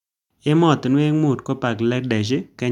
Ematinwek mut ko Bangladesh, Kenya